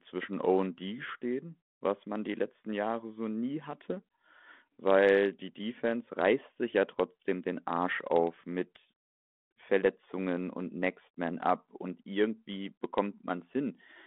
zwischen O und D stehen, was man die letzten Jahre so nie hatte weil die Defense reißt sich ja trotzdem den Arsch auf mit Verletzungen und Next Man ab und irgendwie bekommt man es hin.